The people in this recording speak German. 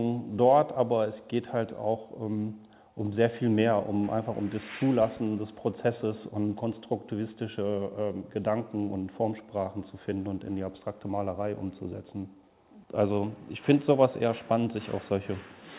dort, aber es geht halt auch ähm, um sehr viel mehr, um einfach um das Zulassen des Prozesses und konstruktivistische äh, Gedanken und Formsprachen zu finden und in die abstrakte Malerei umzusetzen. Also ich finde sowas eher spannend, sich auf solche